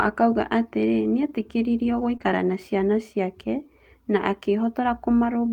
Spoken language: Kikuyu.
No-akauga atĩrĩ, nĩetĩkĩririo gũikara na ciana ciake na akĩhotora kũmarũmbũiya